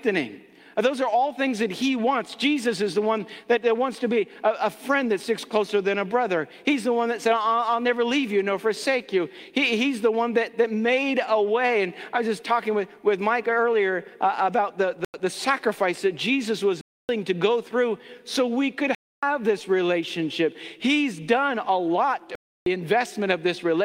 Uh, those are all things that he wants. Jesus is the one that, that wants to be a, a, friend that sticks closer than a brother. He's the one that said, I'll, I'll never leave you nor forsake you. He, he's the one that, that made a way. And I was just talking with, with Mike earlier uh, about the, the, the sacrifice that Jesus was willing to go through so we could have this relationship. He's done a lot the investment of this